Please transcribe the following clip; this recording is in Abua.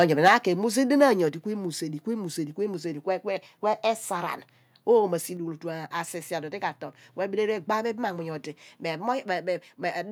enaan ke muyedinam nyodi kue muye ku amuyedi ku esaaran oomo asisia odi ka tol ku ebile eru egbaam ibam anmuuny odi ima